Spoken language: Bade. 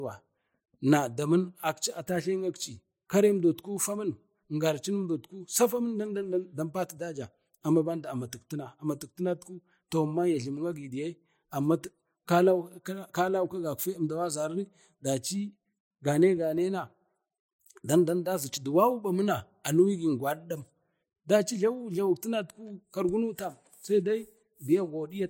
na damin akci a fatlen akci karemdut ku famin, tinatku kalau ka umdau azari gane-gane na ɗan-ɗan dəzici du kwaduɓa mena anuwigi ngwaɗdəm. daci jlawu jlawuk tunamcho ta saidai biya godiyak